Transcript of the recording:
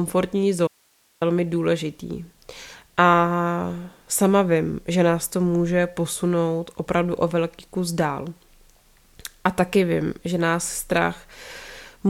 komfortní zóny velmi důležitý. A sama vím, že nás to může posunout opravdu o velký kus dál. A taky vím, že nás strach